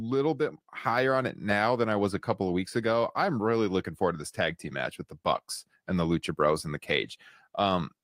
little bit higher on it now than I was a couple of weeks ago. I'm really looking forward to this tag team match with the Bucks and the Lucha Bros in the cage. Um,